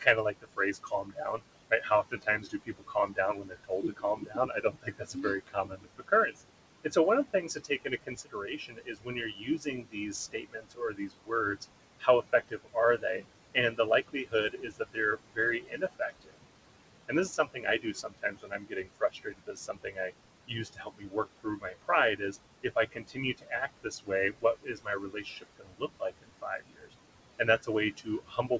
kind of like the phrase calm down, right? How oftentimes do people calm down when they're told to calm down? I don't think that's a very common occurrence. And so, one of the things to take into consideration is when you're using these statements or these words, how effective are they? And the likelihood is that they're very ineffective. And this is something I do sometimes when I'm getting frustrated. This is something I Used to help me work through my pride is if I continue to act this way, what is my relationship going to look like in five years? And that's a way to humble myself